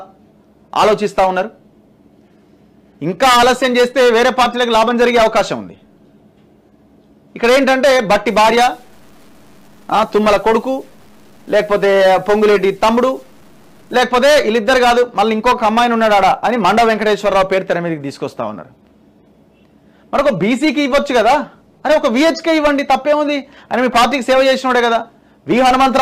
ఆలోచిస్తూ ఉన్నారు ఇంకా ఆలస్యం చేస్తే వేరే పార్టీలకు లాభం జరిగే అవకాశం ఉంది ఇక్కడ ఏంటంటే బట్టి భార్య తుమ్మల కొడుకు లేకపోతే పొంగులేటి తమ్ముడు లేకపోతే వీళ్ళిద్దరు కాదు మళ్ళీ ఇంకొక అమ్మాయిని ఉన్నాడు అని మండ వెంకటేశ్వరరావు పేరు తెర మీదకి తీసుకొస్తా ఉన్నారు మరొక బీసీకి ఇవ్వచ్చు కదా అరే ఒక విహెచ్కే ఇవ్వండి తప్పేముంది అని మీ పార్టీకి సేవ చేసినోడే కదా వి హనుమంతరావుకే